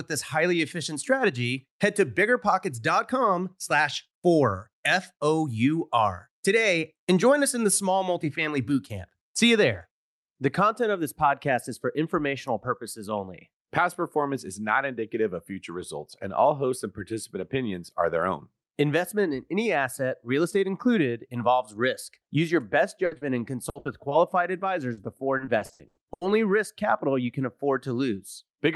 this highly efficient strategy, head to biggerpockets.com slash four, F-O-U-R, today and join us in the small multifamily bootcamp. See you there. The content of this podcast is for informational purposes only. Past performance is not indicative of future results, and all hosts and participant opinions are their own. Investment in any asset, real estate included, involves risk. Use your best judgment and consult with qualified advisors before investing. Only risk capital you can afford to lose. Bigger